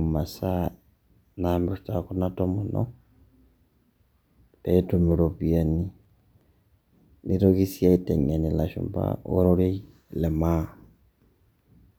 imasaa namirta kuna tomonok peetum iropiani, nitoki sii aiteng'en ilashumba ororei le maa.